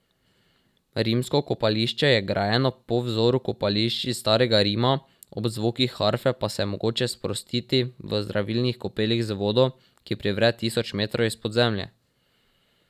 Rimsko kopališče je grajeno po vzoru kopališč iz starega Rima, ob zvokih harfe pa se je mogoče sprostiti v zdravilnih kopelih z vodo, ki privre tisoč metrov izpod zemlje.